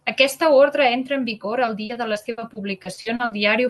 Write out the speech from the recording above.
Aquesta Ordre entra en vigor el dia de la seva publicació en el Diari